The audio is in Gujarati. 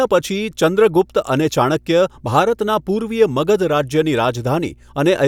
પછી, ચંદ્રગુપ્ત અને ચાણક્ય ભારતના પૂર્વીય મગધ રાજ્યની રાજધાની અને